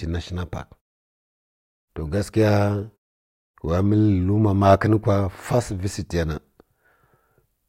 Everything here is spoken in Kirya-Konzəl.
to gasky wa məl kuma makən kwa first visit fə ya na